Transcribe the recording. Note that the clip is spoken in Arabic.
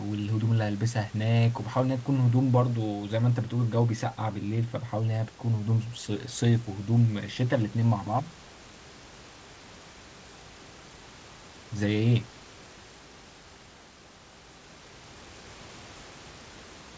والهدوم اللي هلبسها هناك وبحاول ان هي تكون هدوم برضو زي ما انت بتقول الجو بيسقع بالليل فبحاول ان هي بتكون هدوم ص- صيف وهدوم شتاء الاتنين مع بعض زي ايه